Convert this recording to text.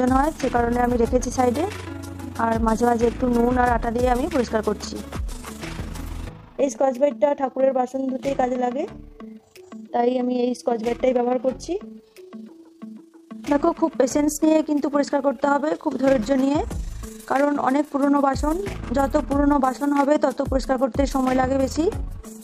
হয় সে কারণে আমি রেখেছি সাইডে আর মাঝে মাঝে একটু নুন আর আটা দিয়ে আমি পরিষ্কার করছি এই স্কচ ব্রাইটটা ঠাকুরের বাসন ধুতেই কাজে লাগে তাই আমি এই স্কচ ব্রাইটটাই ব্যবহার করছি দেখো খুব পেশেন্স নিয়ে কিন্তু পরিষ্কার করতে হবে খুব ধৈর্য নিয়ে কারণ অনেক পুরনো বাসন যত পুরনো বাসন হবে তত পরিষ্কার করতে সময় লাগে বেশি